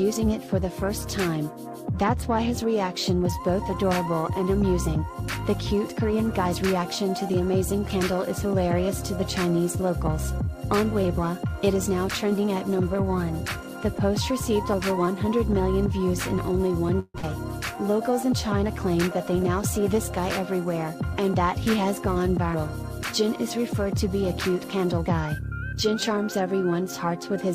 using it for the first time. That's why his reaction was both adorable and amusing. The cute Korean guy's reaction to the amazing candle is hilarious to the Chinese locals. On Weibo, it is now trending at number 1. The post received over 100 million views in only one day. Locals in China claim that they now see this guy everywhere, and that he has gone viral. Jin is referred to be a cute candle guy. Jin charms everyone's hearts with his